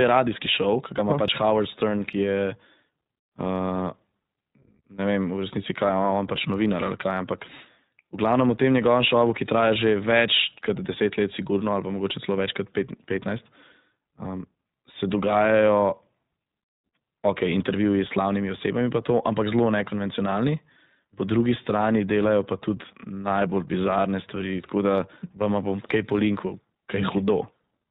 je radijski show, ki ga ima oh. pač Howard Stern, ki je. Uh, ne vem, v resnici kaj, on pač novinar ali kaj, ampak v glavnem v tem njegovem šovu, ki traja že več kot deset let, sigurno, ali pa mogoče celo več kot pet, petnajst, um, se dogajajo okay, intervjuji s slavnimi osebami, pa to, ampak zelo nekonvencionalni. Po drugi strani delajo pa tudi najbolj bizarne stvari, tako da vam bom kaj po linku, kaj hudo. Okay.